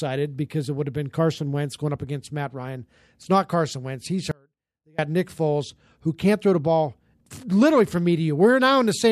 excited because it would have been Carson Wentz going up against Matt Ryan. It's not Carson Wentz. He's got Nick Foles, who can't throw the ball literally from me to you. We're now in the same